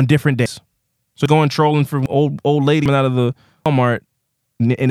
different days. So going trolling for old old ladies coming out of the Walmart in